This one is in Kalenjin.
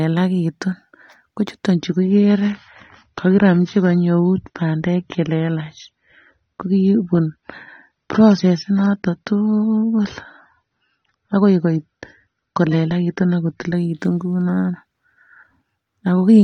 kolelakitun ko chuton chuu kikere kokikorimchi konyi eut pandek chelelach ko kobun process initon tuukul akoi koit kolelakitun ak kotililekitun kou noni ako